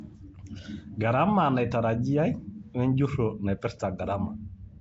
Garama naitarajiyai, enjurro naipirta garama.